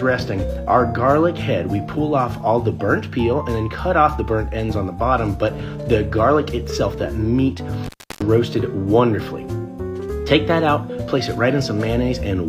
resting, our garlic head, we pull off all the burnt peel and then cut off the burnt ends on the bottom, but the garlic itself, that meat, roasted wonderfully. Take that out, place it right in some mayonnaise, and